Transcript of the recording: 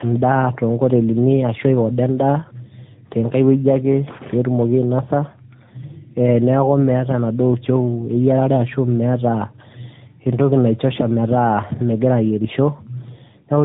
endaa too nkotelini ashu aiorder endaa tenkai wueji ake peetumoki ainosa ee neeku meeta enaduo uchovu eyiarare ashu meeta entoki nichosha metaa megira ayierisho. Neeku